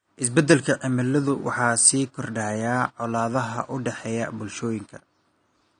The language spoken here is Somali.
Isbeddelka cimiladu waa sii kordhaya colaadaha u dhexeeya bulshooyinka.